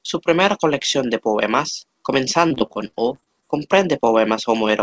Su primera colección de poemas, "comenzando con O", comprende poemas homoeróticos